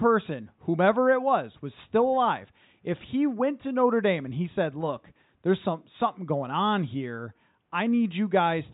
person, whomever it was, was still alive, if he went to Notre Dame and he said, Look, there's some something going on here. I need you guys